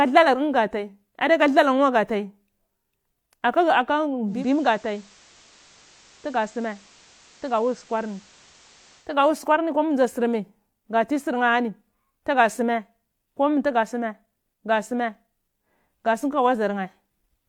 dilhalan nhir nheh gha ta adiyuka dlahan nhir nhe wai gata aka mbimal an ta kasuma tuguda wul sumanitugada wul suhwar ni tsu dzu surmi tuga soma komi tuga somai gu suma ga sum kaka wazor nheh